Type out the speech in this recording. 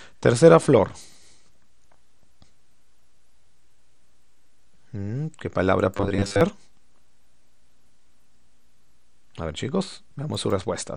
Tercera flor. Mm, ¿Qué palabra podría ser? A ver chicos, veamos sus respuestas.